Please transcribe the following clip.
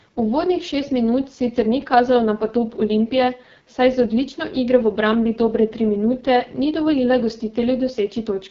Uvodnih šest minut sicer ni kazalo na potop Olimpije, saj z odlično igro v obrambi dobre tri minute ni dovolila gostitelju doseči točke.